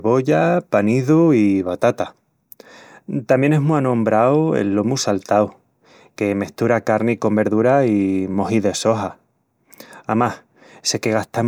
cebolla, panizu i batata. Tamién es mu anombrau el lomu saltau, que mestura carni con verdura i moji de soja. Amás, sé que gastan